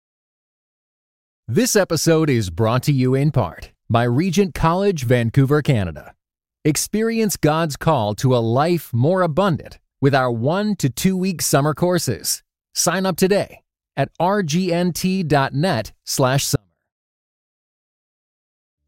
This episode is brought to you in part by Regent College, Vancouver, Canada. Experience God's call to a life more abundant with our one to two week summer courses. Sign up today at rgnt.net/slash summer.